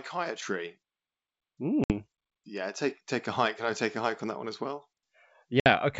Psychiatry. Hmm. Yeah, take take a hike. Can I take a hike on that one as well? Yeah, okay,